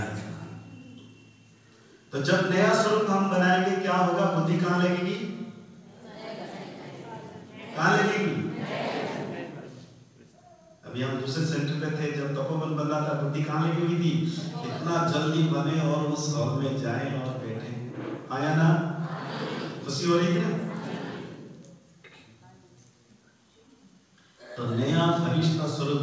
तो जब नया स्वरूप हम बनाएंगे क्या होगा बुद्धि कहां लगेगी कहां लगेगी अभी हम दूसरे सेंटर पे थे जब तपोवन बन रहा था बुद्धि कहां लगी हुई थी इतना जल्दी बने और उस हॉल में जाए और बैठे आया हाँ ना खुशी हो रही थी ना नया फरिश्ता स्वरूप